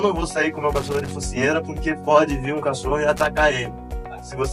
não vou sair com meu cachorro de focinheira porque pode vir um cachorro e atacar ele. Se você